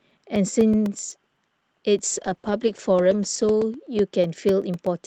and since it's a public forum so you can feel important